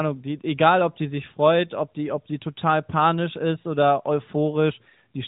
Ahnung, die, egal ob die sich freut, ob die, ob die total panisch ist oder euphorisch, die